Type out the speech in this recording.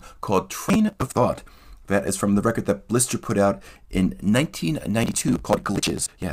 called Train of Thought. That is from the record that Blister put out in 1992 called Glitches. Yeah,